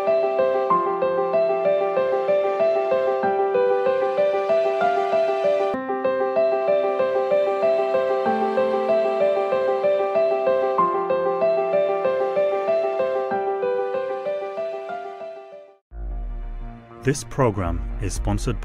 This program is sponsored